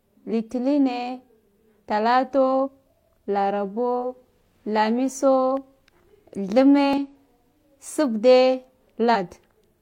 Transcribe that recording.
Littiline, talato, larabo, lamiso, themme, sbbde, lade.